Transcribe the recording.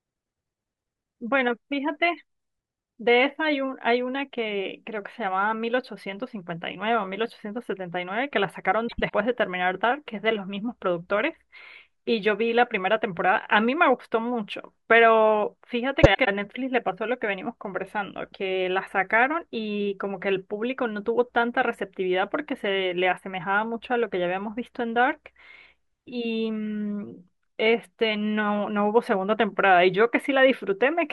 Bueno, fíjate. De esa hay, un, hay una que creo que se llamaba 1859 o 1879 que la sacaron después de terminar Dark, que es de los mismos productores. Y yo vi la primera temporada. A mí me gustó mucho, pero fíjate que a Netflix le pasó lo que venimos conversando, que la sacaron y como que el público no tuvo tanta receptividad porque se le asemejaba mucho a lo que ya habíamos visto en Dark. Y mm, este, no, no hubo segunda temporada. Y yo que sí la disfruté, me